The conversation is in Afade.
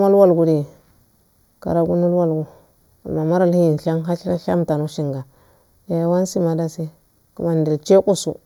ma walgu diye karagu nomarol he hewamsima dasi kumani nduljokoso